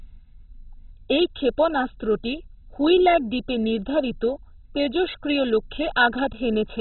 এই ক্ষেপনাস্ত্রটি হুইলার দ্বীপে নির্ধারিত তেজষ্ক্রিয় লক্ষ্যে আঘাত হেনেছে।